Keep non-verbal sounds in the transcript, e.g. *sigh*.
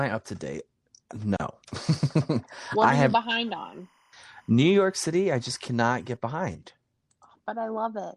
I up to date? No. *laughs* what I am have... behind on? New York City, I just cannot get behind. But I love it.